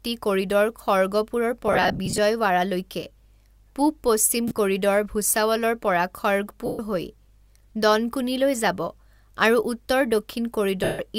corridor খৰ্গপুৰৰ পৰা বিজয়ৱাড়ালৈকে, পূব পশ্চিম কৰিডৰ ভূছাৱলৰ পৰা খৰ্গপুৰ হৈ দনকুনীলৈ যাব আৰু উত্তৰ দক্ষিণ কৰিডৰ